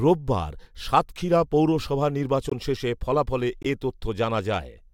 রোববার সাতক্ষীরা পৗেরসভা নির্বাচন শেষে ফলাফলে এ তথ্য জানা যায়